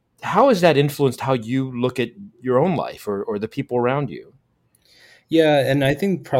how has that influenced how you look at your own life or, or the people around you? Yeah, and I think